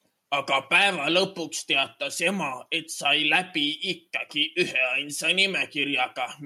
Aga päeva lõpuks teatas ema, et sai läbi ikkagi üheainsa nimekirjaga,